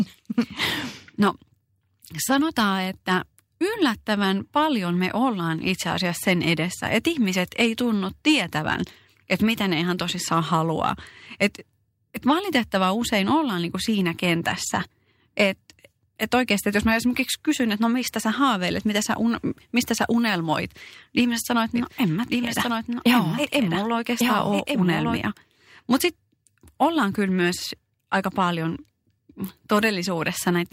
No sanotaan, että yllättävän paljon me ollaan itse asiassa sen edessä, että ihmiset ei tunnu tietävän, että mitä ne ihan tosissaan haluaa. Että et valitettavaa usein ollaan kuin niinku siinä kentässä, että että oikeasti, että jos mä esimerkiksi kysyn, että no mistä sä haaveilet, mitä sä un, mistä sä unelmoit, niin ihmiset sanoo, että no en mä tiedä. Joo. Ei, ei mulla oikeastaan ole unelmia. Mutta sitten ollaan kyllä myös aika paljon todellisuudessa näiden